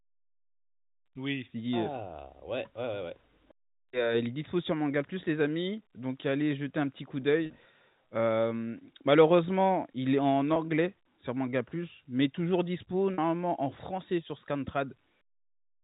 Oui. Ah, ouais, ouais, ouais. il dispose sur Manga Plus, les amis. Donc, allez jeter un petit coup d'œil. malheureusement, il est en anglais sur Manga Plus, mais toujours dispo normalement en français sur Scantrad.